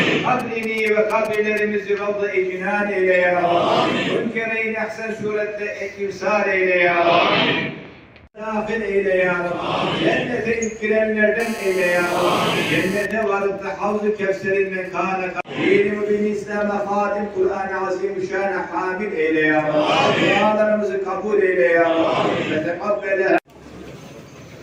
قبلني وقبل رمز روض جنان إلى يا رب منكرين أحسن سورة إرسال إلى يا رب Kafir eyle ya Rabbi. Cennete ittirenlerden eyle ya Rabbi. Cennete varıp da havzu kevserinden kana Dini ve bin İslam'a hatim Kur'an-ı Azimüşşan'a hamil eyle ya Rabbi. Dualarımızı kabul eyle ya Rabbi. Ve tekabbele